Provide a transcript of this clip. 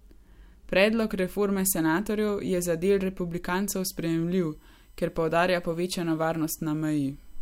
Predlog reforme senatorjev je za del republikancev sprejemljiv, ker poudarja povečano varnost na meji.